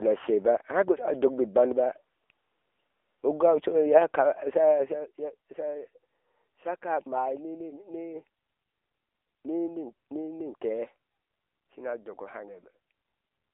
ma sheba haka adoki bii banba ogua ocome eye aka sha sha sha sha ka mai ninini ninini intee shina doko ohan